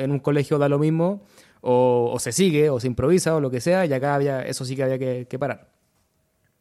en un colegio da lo mismo, o, se sigue, o se improvisa, o lo que sea, y acá había, eso sí que había que parar.